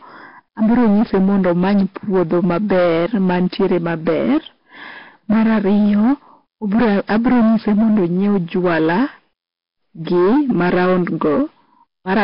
abronyise mondo omany puodho maber mantiere maber. Mar ariyo, obra abro nyise mondo ong'iew juala, gi ma round go. mar